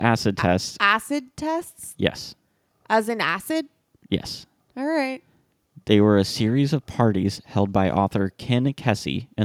acid tests. acid tests? Yes. As in acid? Yes. All right. They were a series of parties held by author Ken Kesey in